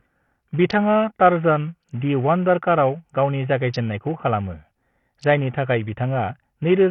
बिथाङा Tarzan: the wonder कारआव गावनि जागायजेननायखौ खालामो, जायनि थाखाय बिथाङा